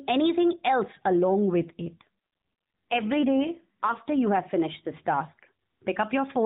anything else along with it. Every day after you have finished this task, pick up your phone